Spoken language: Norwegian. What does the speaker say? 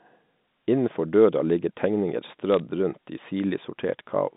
Innenfor døra ligger tegninger strødd rundt i sirlig sortert kaos.